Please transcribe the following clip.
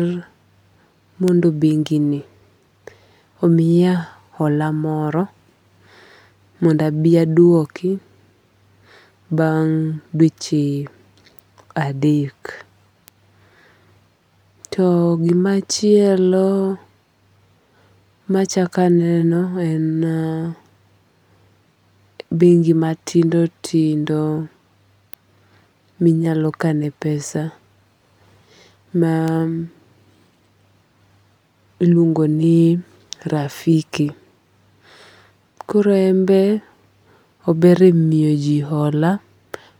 mondo bengi ni omiya hola moro mondo abi aduoki bang' dweche adek. To gimachielo machak aneno en bengi matindo tindo minyalo kane pesa ma iluongo ni Rafiki. Koro en be ober e miyo ji hola